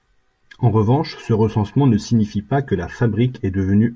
En revanche ce recensement ne signifie pas que la fabrique est devenue